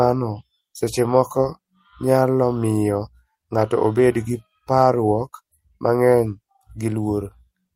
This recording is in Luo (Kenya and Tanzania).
kamago seche moko nyalo miyo ng'ato obed gi parruok mang'eny. Gi luor